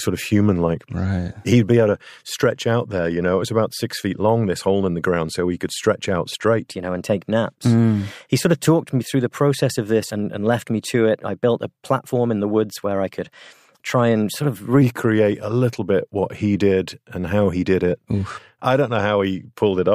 sort of human-like. Right. He'd be able to stretch out there, you know. It was about six feet long, this hole in the ground, so he could stretch out straight, you know, and take naps. Mm. He sort of talked me through the process of this and, and left me to it. I built a platform in the woods where I could try and sort of recreate a little bit what he did and how he did it. Oof. I don't know how he pulled it